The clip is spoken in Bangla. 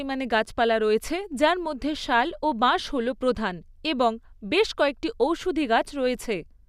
পরিমাণে গাছপালা রয়েছে যার মধ্যে শাল ও বাঁশ হল প্রধান এবং বেশ কয়েকটি ঔষধি গাছ রয়েছে।